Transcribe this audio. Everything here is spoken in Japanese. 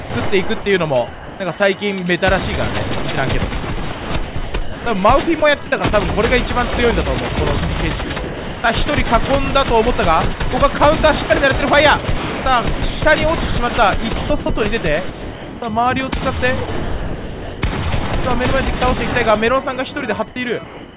作っていくっていうのも、なんか最近メタらしいからね。知らんけど。多分マウフィもやってたから多分これが一番強いんだと思うこの形式さあ1人囲んだと思ったがここはカウンターしっかり狙ってるファイヤーさあ下に落ちてしまった一度外に出てさあ周りを使ってさあ目の前で倒していきたいがメロンさんが1人で張っている